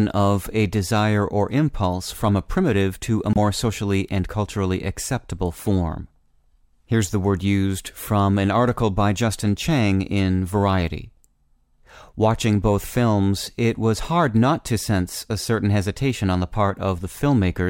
of a desire or impulse from a primitive to a more socially and culturally acceptable form. Here's the word used from an article by Justin Chang in Variety. Watching both films, it was hard not to sense a certain hesitation on the part of the filmmakers